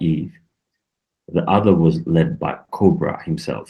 Eve; the other was led by Kobra himself.